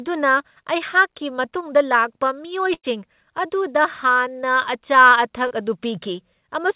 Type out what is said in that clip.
ꯑꯗꯨꯅ ꯑꯩꯍꯥꯛꯀꯤ ꯃꯇꯨꯡꯗ ꯂꯥꯛꯄ ꯃꯤꯑꯣꯏꯁꯤꯡ ꯑꯗꯨꯗ ꯍꯥꯟꯅ ꯑꯆꯥ ꯑꯊꯛ ꯑꯗꯨ ꯄꯤꯈꯤ